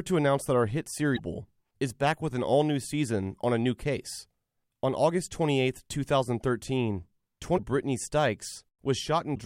to announce that our hit series, Culpable, is back with an all new season on a new case. On August 28, 2013, 22 Brittany Stykes was shot and